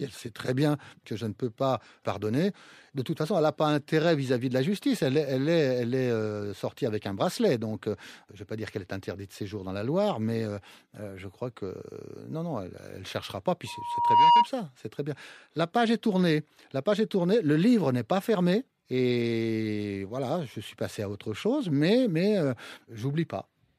Elle sait très bien que je ne peux pas pardonner. De toute façon, elle n'a pas intérêt vis-à-vis de la justice. Elle est, elle est, elle est sortie avec un bracelet. Donc, je ne vais pas dire qu'elle est interdite de séjour dans la Loire, mais je crois que non, non, elle, ne cherchera pas. Puis c'est très bien comme ça. C'est très bien. La page est tournée. La page est tournée, le livre n'est pas fermé. Et voilà, je suis passé à autre chose, mais, mais euh, j'oublie pas.